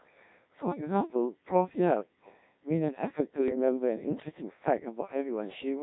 for example Prof Yap made an effort to remember an interesting fact about everyone she